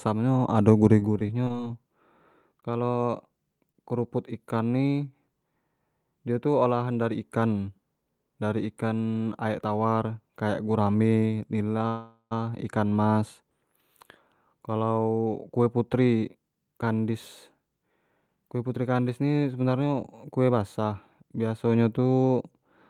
nyo, ado gurih-gurih nyo, kalo keruput ikan ni dio tu olahan dari ikan, dari ikan aek tawar kayak gurame, nila, ikan mas. Kalo kue putri kandis, kue putri kandis ni sebenarnyo kue basah, biaso nyo tu